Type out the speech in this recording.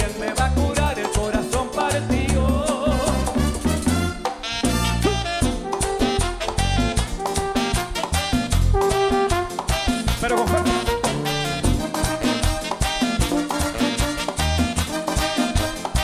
é bacura.